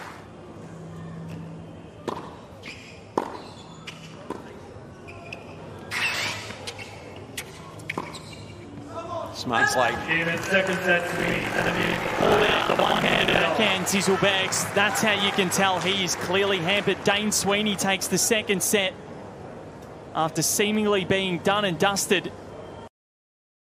Smart's Pulled out the one-handed backhand, Zizou Bergs. That's how you can tell he is clearly hampered. Dane Sweeny takes the second set after seemingly being done and dusted